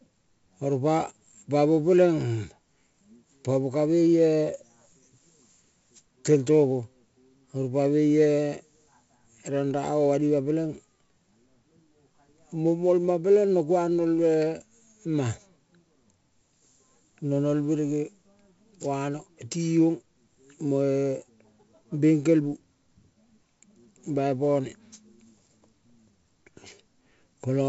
oro pa pamo peleng pamo ka meie tentomo. Oro pa meie ranramo banima peleng mo molma peleng no kuang note ma. No nol berege vano tiong moe beng kel bu baipane kola